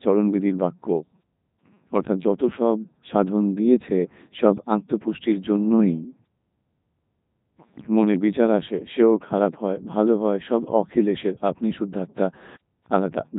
চরণবিধির বাক্য অর্থাৎ যত সব সাধন দিয়েছে সব আত্মপুষ্টির জন্যই মনে বিচার আসে সেও খারাপ হয় ভালো হয় সব অখিলেশের আপনি শুদ্ধাত্মা আলাদা